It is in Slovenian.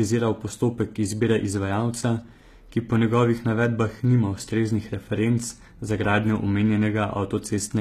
kritiziral postopek izbire izvajalca, ki po njegovih navedbah nima ustreznih referenc za gradnjo omenjenega avtocestnega